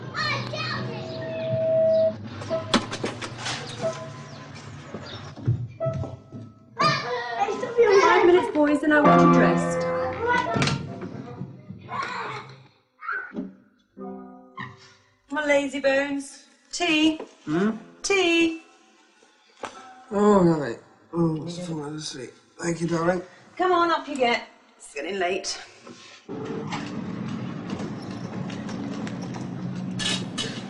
always I want water dressed. My lazy bones. Tea. Hmm? Tea. Oh, Nelly. Oh, what's fun of this week? Thank you, darling. Come on, up you get. It's getting late.